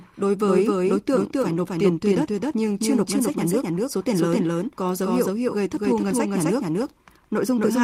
đối với đối tượng phải nộp tiền thuê đất nhưng chưa nộp ngân sách nhà nước số tiền lớn có dấu hiệu gây thất thu ngân sách nhà nước. Nội dung